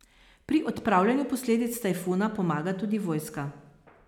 Pri odpravljanju posledic tajfuna pomaga tudi vojska.